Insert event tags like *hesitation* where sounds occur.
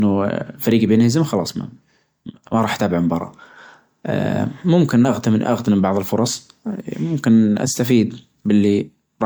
انه فريجي بينهزم خلاص ما راح اتابع المباراة *hesitation* ممكن اغتنم بعظ الفرص ممكن استفيد باللي